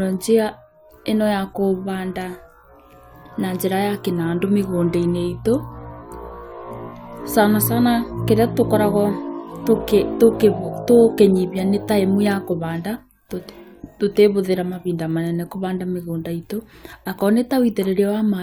ĩno ya kũbaanda na njĩra ya kĩnandũ mĩgũnda-inĩ itu, sana sana kĩrĩa tũkoragwo tũkĩnyĩbia nĩ time ya kũbaanda tũtĩbũthĩra mabinda manene kũbaanda mĩgũnda iitũ akorwo nĩta ũitĩrĩria wa maĩ